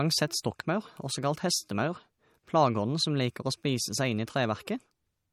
gang sett stokkmaur, også kalt hestemaur, plageånden som liker å spise seg inn i treverket?